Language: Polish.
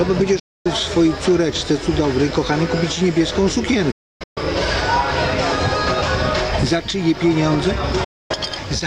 bo będziesz gotów swojej córeczce cudownej, kochanej kupić niebieską sukienkę. Za czyje pieniądze? Za